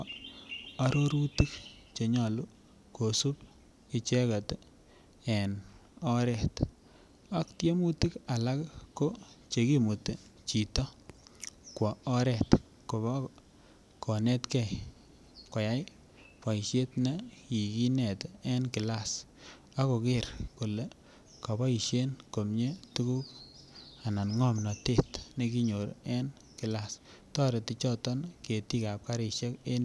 arorutik chenyolu kosup icheket oert ak tiemutik alak ko chekimuti chito kwo oret ko kakonetke koyai boisiet nekikinet en class ako ker kole kaboisien komie tuguk anan ng'omnotet nekinyor en class toreti choton ketikab karisie en